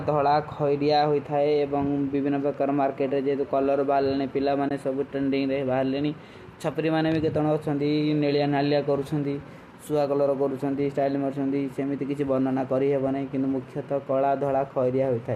ଧଧା, ଖହଈଡିଯା ହୁଈ ଥାଈ ଏବଂଗ ଵିଵିନୋଂପର କରମ ମାର୍କେଟର ଜେଦୋ କଲାରୋ ବାଲନେ। ପିଲା ମାନେ ସବୂ ଟ୍ରେଂଡିଂଗ ରହ ଭାଲ ଲେନୀ ଚପ୍ରୀ ମାନେ ମୁଖ୍ଯୋଂତୋ ତନଵା ଚଂଦୀ, ନେଲିଯା ନଲିଯା କରୂ ଚଂଦୀ ସ୍ଵାଗତ କଲାରୋ ବାଲନେ ପିଲା ମୁଖ୍ଯୋଂତୋ କଲା, ଧଧା, ଖହଈଡିଯା ହୁଈ ଥାଈ।